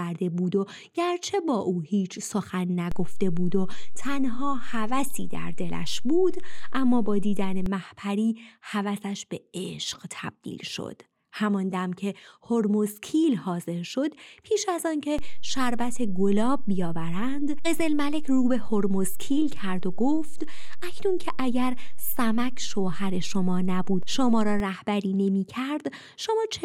آورده بود و گرچه با او هیچ سخن نگفته بود و تنها هوسی در دلش بود اما با دیدن محپری هوسش به عشق تبدیل شد همان دم که هرمزکیل حاضر شد پیش از آنکه شربت گلاب بیاورند قزل ملک رو به هرمزکیل کرد و گفت اکنون که اگر سمک شوهر شما نبود شما را رهبری نمی کرد شما